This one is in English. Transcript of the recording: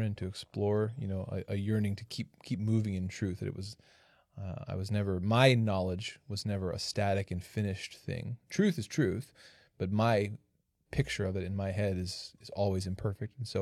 and to explore. You know, a, a yearning to keep keep moving in truth. That it was, uh, I was never my knowledge was never a static and finished thing. Truth is truth, but my picture of it in my head is is always imperfect, and so.